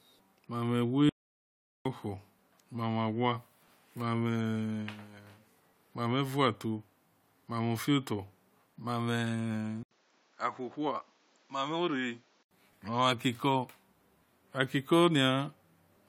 miave wie mavahoho mei vawier aviato mava-fuota mavi-auhoha mavi-ura mavi-kiko akiko ni